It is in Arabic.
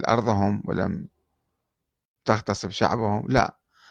أرضهم ولم تغتصب شعبهم لا